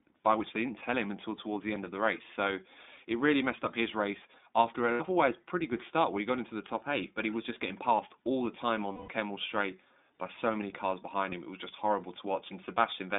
by which they didn't tell him until towards the end of the race. So it really messed up his race after an otherwise pretty good start where he got into the top eight, but he was just getting passed all the time on Kemmel straight by so many cars behind him. It was just horrible to watch, and Sebastian